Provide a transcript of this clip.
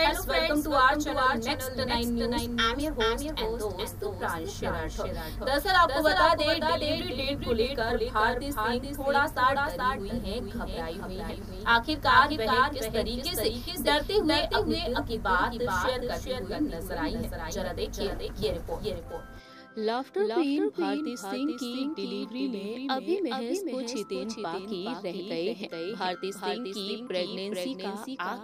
hello friends welcome to our channel Next Nine News I'm your host and दोस्त प्रांश राठौर दरअसल आपको बता दें डिलीवरी डेट को लेकर भारती सिंह थोड़ा सा डरी हुई है घबराई हुई है आखिरकार वह किस तरीके से डरते हुए अपने दिल की बात साथ शेयर करती हुई नजर आई है जरा देखिए ये report laughter queen Bharti Singh की डिलीवरी में अभी महज कुछ ही दिन बाकी रह गए हैं भारती सिंह की प्रेगनेंसी का